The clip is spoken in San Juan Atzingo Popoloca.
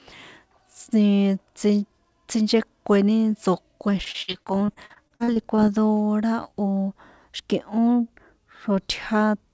tsnn tsin tsinchekueni tso̱kue̱xin con á licuadora o̱ xi̱kihón o̱